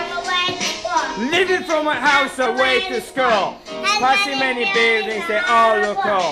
oh yeah. from my house on way to school. Passing many buildings, they all look cool.